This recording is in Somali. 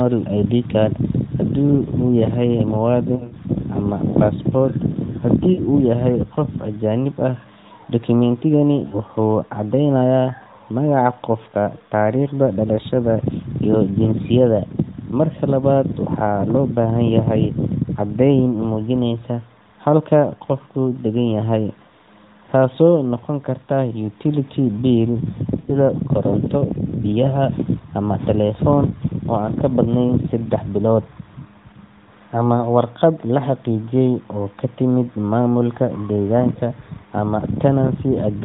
ID card haddii uu yahay muwaadin, ama passport haddii uu yahay qof ajaanib ah. Dukumentigani wuxuu caddeynayaa magaca qofka, taariikhda dhalashada, iyo jinsiyadda. Marka labaad, waxaa loo baahan yahay caddayn muujinaysa halka qofku deggan yahay, taasoo noqon karta utility bill sida koronto, biyaha ama taleefan oo aan ka badnayn saddex bilood, ama warqad la xaqiijiyay oo ka timid maamulka deegaanka ama tenancy